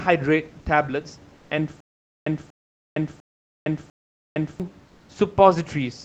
Dimenhydrinate Tablets and Suppositories